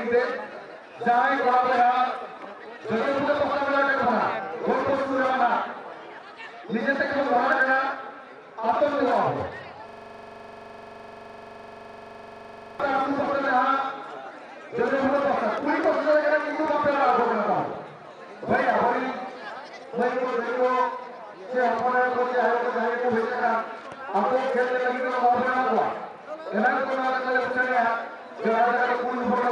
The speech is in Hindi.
लगी थे जहाँ एक बड़ा बड़ा जगह पूरा पक्का बना कर बना वो तो पूरा बना नीचे तक हम बना गया आप तो मिला हो पक्ष हिंदू पक्ष में हा जनसमोर पक्ष कुणी पक्ष हिंदू आपल्याला आठवण होता भाई हमारी महिलो बहिणो से हमारे लोग है वो जाने को भेजेगा हमको खेलने लगी तो बाहर ना तो हुआ इन्हें तो ना लगा लगा गया जो है अगर कुल ऊपर